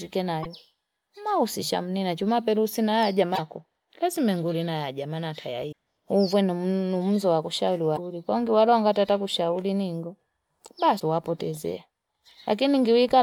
nayo mausisha unine nacho maperusi nayo jamaa yako pesima ngulile jamaa natayairi uvweno mnu mzo wakushauli watu wata kushauli ningu basi wapotezea lakini ngiwi